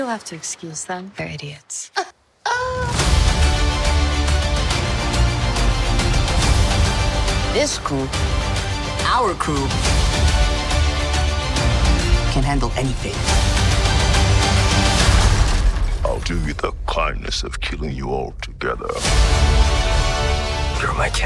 You'll have to excuse them. They're idiots. Uh, uh. This crew, our crew, can handle anything. I'll do you the kindness of killing you all together. You're my